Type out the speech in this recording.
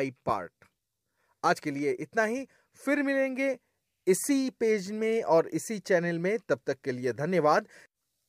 part आज के लिए इतना ही फिर मिलेंगे इसी पेज में और इसी चैनल में तब तक के लिए धन्यवाद